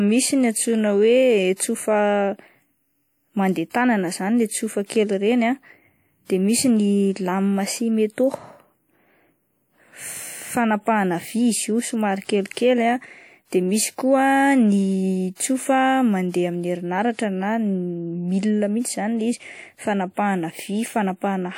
misy ny antsoina hoe tsofa mandeha tanàna izany le tsofa kely ireny, de misy ny lamina simetô f-fanapahana vy izy io somary kelikely ah ,de misy koa ny tsofa mandeha amin'ny herinaratra na milina mihintsy izany ilay izy, fanapahana vy, fanapahana